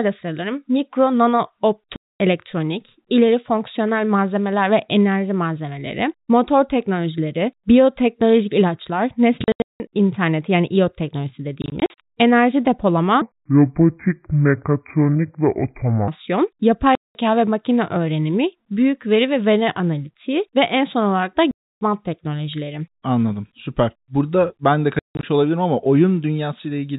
sıralarım. Mikro, nano, opto, elektronik, ileri fonksiyonel malzemeler ve enerji malzemeleri, motor teknolojileri, biyoteknolojik ilaçlar, nesnelerin interneti yani IoT teknolojisi dediğimiz, enerji depolama, robotik, mekatronik ve otomasyon, yapay zeka ve makine öğrenimi, büyük veri ve veri analitiği ve en son olarak da bant teknolojileri. Anladım. Süper. Burada ben de kaçırmış olabilirim ama oyun dünyası ile ilgili